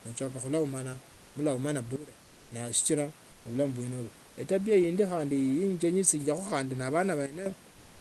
bure sichila bulamu bwene ubo etabia indi khandi isichinzianga khandi ne bana bene